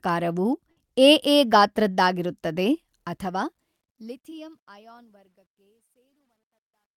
ಪ್ರಕಾರವು ಎಎ ಗಾತ್ರದ್ದಾಗಿರುತ್ತದೆ ಅಥವಾ ಲಿಥಿಯಂ-ಅಯಾನ್ ವರ್ಗಕ್ಕೆ ಸೇರುವಂಥದ್ದಾಗಿರುತ್ತದೆ.